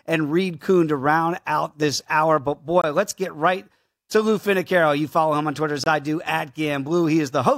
and Reed Kuhn to round out this hour. But boy, let's get right to Lou Finocchiaro. You follow him on Twitter as I do at Gamblu. He is the host